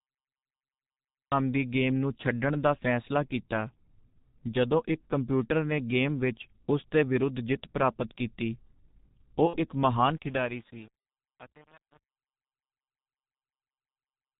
Sedol ਨਾਮ ਦੀ game ਨੂੰ ਛੱਡਣ ਦਾ ਫੈਸਲਾ ਕੀਤਾ ਜਦੋਂ ਇੱਕ ਕੰਪਿਊਟਰ ਨੇ ਗੇਮ ਵਿੱਚ ਉਸ ਦੇ ਵਿਰੁੱਧ ਜਿੱਤ ਪ੍ਰਾਪਤ ਕੀਤੀ। ਉਹ ਇਕ ਮਹਾਨ ਖਿਡਾਰੀ ਸੀ ਅਤੇ ਮੈਂ ਉਸ ਦੀਆਂ ਖੇਡਾਂ ਨੂੰ ਦੇਖਣ ਤੋਂ ਅਸਫ਼ਲ ਰਿਹਾ